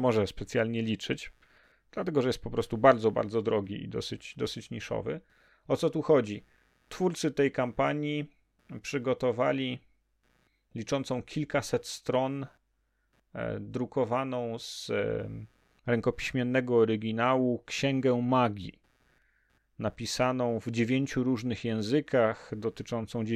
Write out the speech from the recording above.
może specjalnie liczyć, dlatego że jest po prostu bardzo, bardzo drogi i dosyć, dosyć niszowy. O co tu chodzi? Twórcy tej kampanii przygotowali liczącą kilkaset stron e, drukowaną z e, rękopiśmiennego oryginału Księgę Magii, napisaną w dziewięciu różnych językach, dotyczącą